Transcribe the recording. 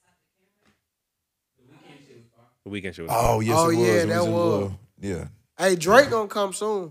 The Weeknd show. Was oh yes, oh, it was. yeah, it was that was. Yeah. Hey, Drake gonna come soon.